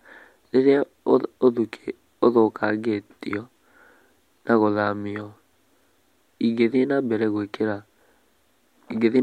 Rĩrĩa ũthũkangĩtio na gũthamio, ingĩthiĩ